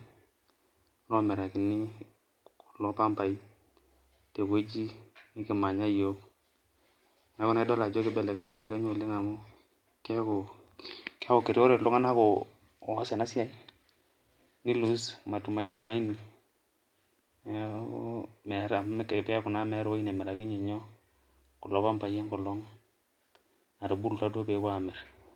lomirakini kulo pambai tewueji nikitii yiok neaku idolta ajo kibelekenya enasia tewoi nikitii amu keaku ore ltunganak oas enasiai ni[vs]loose matumaini neaku keaku na meeta ewoi namirakini kulo pambai enkolong natubulutwa pepuo amir.